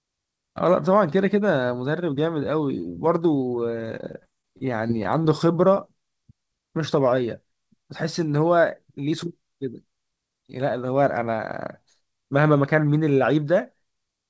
اه لا طبعا كده كده مدرب جامد قوي وبرده آه، يعني عنده خبرة مش طبيعية بتحس ان هو ليه صوت كده لا اللي هو انا مهما ما كان مين اللعيب ده